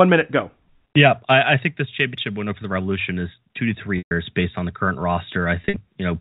minute, go. Yeah, I, I, think this championship window for the Revolution is two to three years based on the current roster. I think, you know,